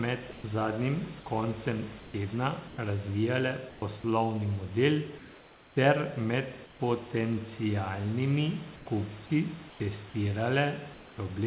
med zadnjim koncem tedna razvijale poslovni model ter med potencialnimi kupci testirale problem